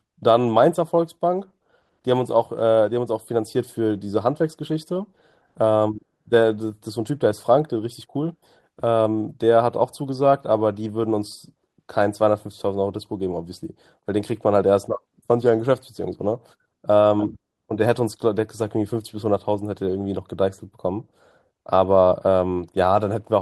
dann Mainzer Volksbank. Die haben uns auch, äh, die haben uns auch finanziert für diese Handwerksgeschichte. Ähm, der, der, das ist so ein Typ, der ist Frank, der ist richtig cool. Ähm, der hat auch zugesagt, aber die würden uns kein 250.000 Euro Dispo geben, obviously. Weil den kriegt man halt erst nach 20 Jahren Geschäftsbeziehung, so, ne? Ähm, und der hätte uns, glaub- der hat gesagt, irgendwie 50 bis 100.000 hätte er irgendwie noch gedeichselt bekommen. Aber ähm, ja, dann hätten wir